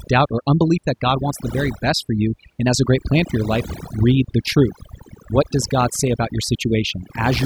doubt, or unbelief that God wants the very best for you and has a great plan for your life, read the truth. What does God say about your situation? As you